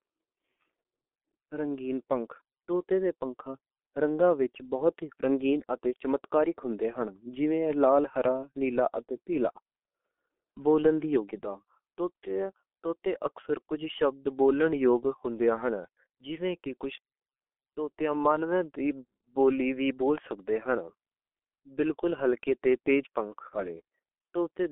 رنگین پنکھ توتے دے پنکھ رنگاں وچ بہت رنگین اتے چمکدار ہندے ہن، جی میں لال، ہرا، نیلا اتے پیلا۔ توتے اکثر کئی شبد بولن یوگ ہندے ہن۔ جی میں کہ کچھ توتے انساناں دی بولی وی بول سکدے ہن۔ بالکل ہلکے پنکھ ہن۔ توتے